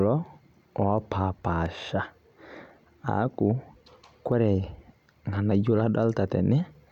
kulo lopaapaasha. Aaku kore ilng'anayio ladolta tene